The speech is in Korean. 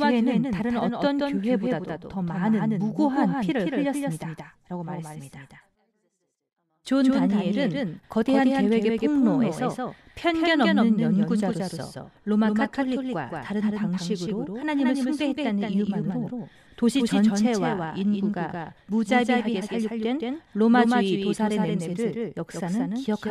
교회는 다른 어떤 교회보다도 더 많은 무고한 피를 흘렸습니다. 라고 말했습니다. 존 다니엘은 거대한 계획의 폭로에서 편견 없는 연구자로서 로마 카톨릭과 다른 방식으로 하나님을 숭배했다는 이유만으로 도시 전체와 인구가 무자비하게 살육된 로마주의 도살의 냄새를 역사는